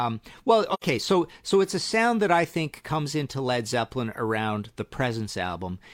Um, well, okay, so so it's a sound that I think comes into Led Zeppelin around the Presence album.